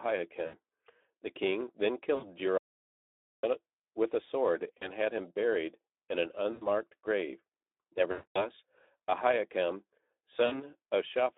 Jehoiakim. The king then killed Uriah and, with a sword had him buried in an unmarked grave. Nevertheless, Ahikam, son of Shaphan,